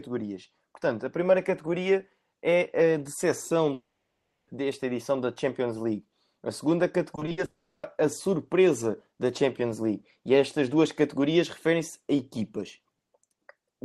categorias. Portanto, a primeira categoria é a decepção desta edição da Champions League. A segunda categoria a surpresa da Champions League. E estas duas categorias referem-se a equipas.